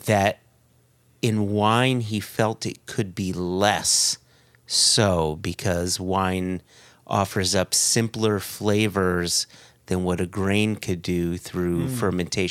that in wine he felt it could be less so because wine offers up simpler flavors than what a grain could do through mm. fermentation